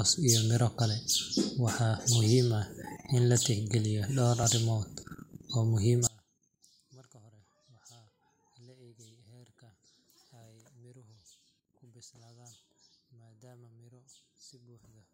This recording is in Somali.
iyo miro kale, waxaa muhiim ah in la tixgeliyo dhowr arrimood oo muhiim ah. Marka hore, waxaa la eegaa heerka ay miruhu ku bislaadaan, maadaama miro si buuxda